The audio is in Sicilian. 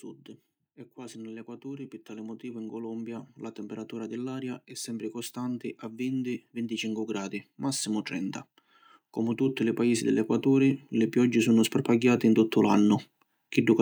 Sud. È quasi ni l’equaturi pi tali motivu in Colombia la temperatura di l’aria è sempri costanti a vinti - vinticincu gradi, massimu trenta. Comu tutti li paisi di l’equaturi li pioggi sunnu sparpagghiati in tuttu l’annu; chiddu ca